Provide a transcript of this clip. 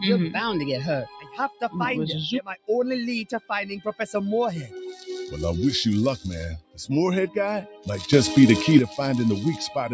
-hmm. You're bound to get hurt. I have to find mm, them. They're my only lead to finding Professor Moorhead. Well, I wish you luck, man. This Moorhead guy might just be the key to finding the weak spot